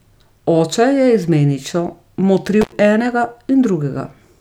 Oče je izmenično motril enega in drugega.